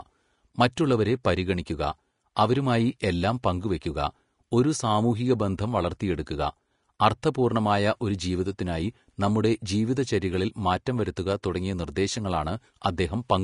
മറ്റുള്ളവരെ പരിഗണിക്കുക അവരുമായി എല്ലാം പങ്കു വയ്ക്കുക, ഒരു സാമൂഹിക ബന്ധം വളർത്തിയെടുക്കുക, അർത്ഥപൂർണ്ണമായ ഒരു ജീവിതത്തിനായി നമ്മുടെ ജീവിതചര്യകളിൽ മാറ്റം വരുത്തുക തുടങ്ങിയ നിർദേശങ്ങളാണ് അദ്ദേഹം